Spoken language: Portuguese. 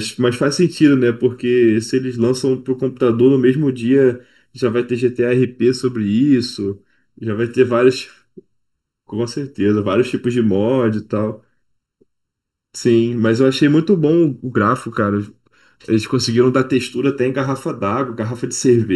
mas faz sentido, né? Porque se eles lançam pro computador no mesmo dia, já vai ter GTA RP sobre isso. Já vai ter vários, com certeza, vários tipos de mod e tal. Sim, mas eu achei muito bom o o gráfico, cara. Eles conseguiram dar textura até em garrafa d'água, garrafa de cerveja.